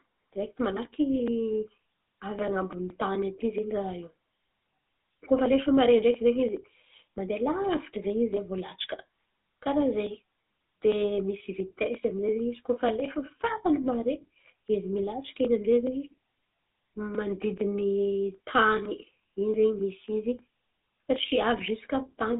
direkity malaky avy an̈abony’ny tany aty zen̈y raha io. Koa alefa mare ndraiky mandeha lavitry ze zay latsaka tany de misy vitesy. Koa fa alefa farany mare izy milatsaka in̈y amizay man̈odidiny tany fa tsy avy zisika amin’ny tany